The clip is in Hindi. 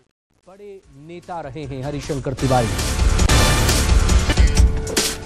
बड़े नेता रहे हैं हरिशंकर तिवारी